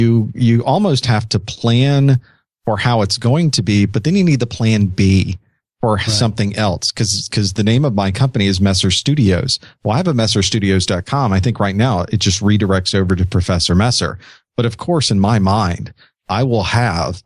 you you almost have to plan for how it's going to be, but then you need the plan B for right. something else because because the name of my company is Messer Studios. Well, I have a messerstudios.com. I think right now it just redirects over to Professor Messer. But of course, in my mind, I will have